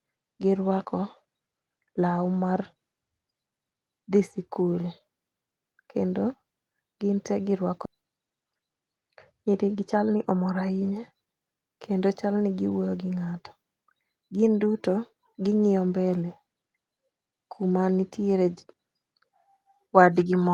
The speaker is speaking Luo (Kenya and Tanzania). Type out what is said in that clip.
giruako lae mar dhi sikul kendo gin te giruakore Nyiri gi chal ni omor ahinya kendo chal ni giwuoyo gi ng'ato. Gin duto ging'iyo mbele kmanitiere wadgi